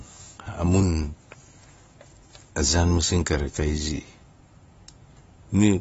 a mun, a zaan masing kari ka izi ni-